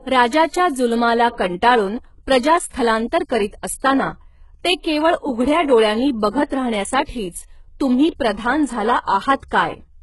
राजाच्या जुलमाला कंटाळून प्रजा स्थलांतर करीत असताना, ते केवळ उघडया डोळ्यांनी बघत राहण्यासाठीच तुम्ही प्रधान झाला आहात काय.